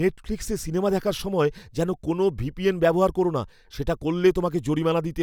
নেটফ্লিক্সে সিনেমা দেখার সময় যেন কোনও ভিপিএন ব্যবহার করো না। সেটা করলে তোমাকে জরিমানা দিতে